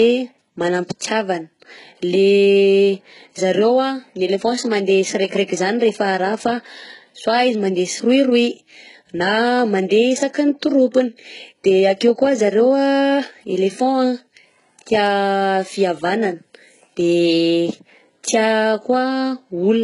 de manam-pitiavana, le zareo an ny éléphant tsy mandeha sirekireky zany rehefa raha fa soit izy mandeha siroiroy na mandeha isakin'ny tropiny, de akeo koà zareo a éléphant tià fihavanana, de tià koa olona